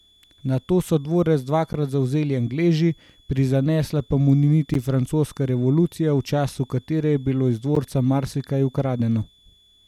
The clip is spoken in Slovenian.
Nato so dvorec dvakrat zavzeli Angleži, prizanesla pa mu ni niti francoska revolucija, v času katere je bilo iz dvorca marsikaj ukradeno.